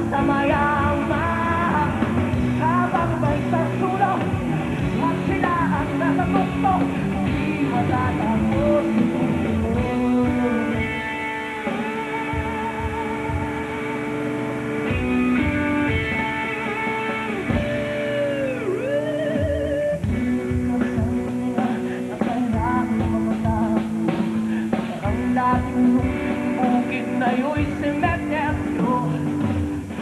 sa maya.